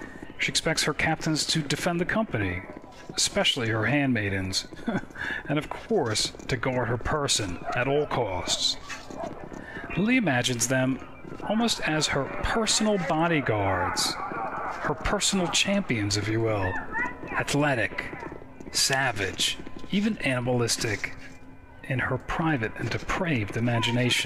She expects her captains to defend the company, especially her handmaidens, and of course, to guard her person at all costs. Lee imagines them almost as her personal bodyguards, her personal champions, if you will. Athletic, savage, even animalistic, in her private and depraved imagination.